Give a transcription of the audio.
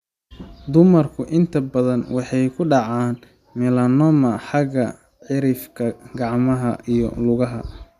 Dumarku inta badan waxay ku dhacaan melanoma xagga cirifka (gacmaha iyo lugaha).